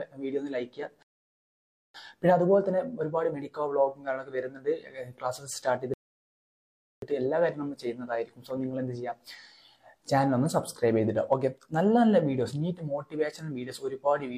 video ഒന്ന് like ചെയ്യുക പിന്നെ അതുപോലെ തന്നെ ഒരുപാട് മെഡിക്കൽ വ്ളോഗും കാര്യങ്ങളൊക്കെ വരുന്നുണ്ട് ക്ലാസ്സസ് സ്റ്റാർട്ട് ചെയ്തിട്ട് എല്ലാ കാര്യവും നമ്മൾ ചെയ്യുന്നതായിരിക്കും സോ നിങ്ങൾ എന്ത് ചെയ്യാം ചാനൽ ഒന്ന് സബ്സ്ക്രൈബ് ചെയ്തിട്ട് ഓക്കെ നല്ല നല്ല വീഡിയോസ് നീറ്റ് മോട്ടിവേഷണൽ വീഡിയോസ് ഒരുപാട്